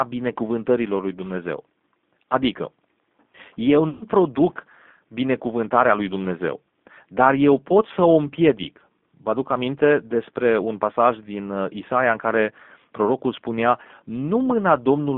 binecuvântărilor lui Dumnezeu. Adică, eu nu produc binecuvântarea lui Dumnezeu, dar eu pot să o împiedic. Vă aduc aminte despre un pasaj din uh, Isaia în care prorocul spunea, nu mâna Domnului